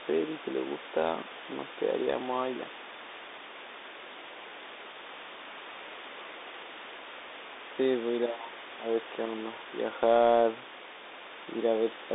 conocer y si le gusta, nos quedaríamos allá. Sí, voy a ir a, a ver qué onda, viajar, ir a ver, a